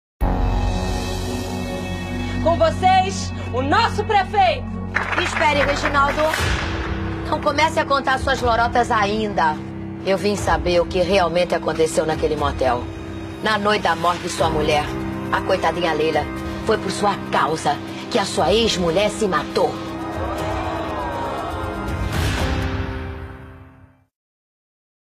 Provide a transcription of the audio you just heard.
Com vocês, o nosso prefeito. Espere, Reginaldo. Não comece a contar suas lorotas ainda. Eu vim saber o que realmente aconteceu naquele motel. Na noite da morte de sua mulher, a coitadinha Leila foi por sua causa que a sua ex-mulher se matou.